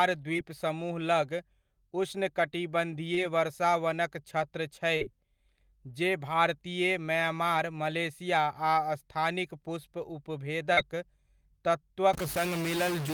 द्वीप समूह लग उष्णकटिबन्धीय वर्षा वनक छत्र छै जे भारतीय, म्यांमार, मलेशिया आ स्थानिक पुष्प उपभेदक तत्वक सङ्ग मिलल जुलल